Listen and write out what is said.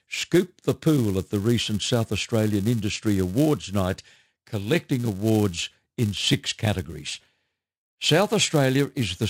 scooped the pool at the recent South Australian Industry Awards night, collecting awards in six categories. South Australia is the